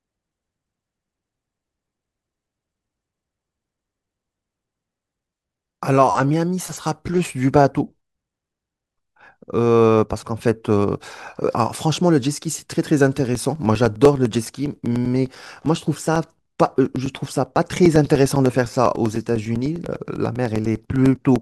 Alors, à Miami, ça sera plus du bateau. euh, parce qu'en fait, euh, euh, alors, franchement, le jet ski, c'est très, très intéressant. Moi, j'adore le jet ski, mais moi, je trouve ça pas, euh, je trouve ça pas très intéressant de faire ça aux États-Unis. Euh, La mer, elle est plutôt